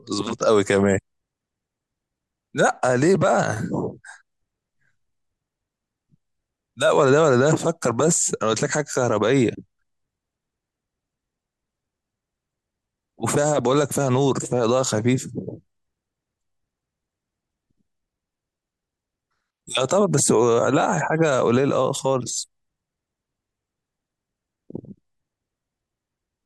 مظبوط قوي كمان لا ليه بقى لا ولا ده ولا ده فكر بس انا قلت لك حاجه كهربائيه وفيها بقول لك فيها نور فيها اضاءه خفيفه يعتبر بس لا حاجه قليله اه خالص